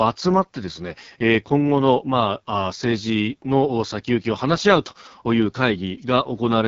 集まってですね、えー、今後の、まあ、政治の先行きを話し合うという会議が行われ